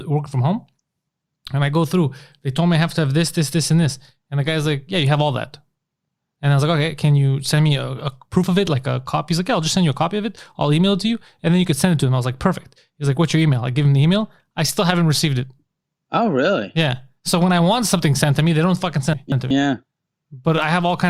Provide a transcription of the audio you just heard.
working from home. And I go through. They told me I have to have this, this, this, and this. And the guy's like, yeah, you have all that. And I was like, okay, can you send me a, a, proof of it, like a copy? He's like, yeah, I'll just send you a copy of it. I'll email it to you, and then you could send it to him. I was like, perfect. He's like, what's your email? I give him the email. I still haven't received it. Oh, really? Yeah. So when I want something sent to me, they don't fucking send it to me. Yeah. But I have all kinds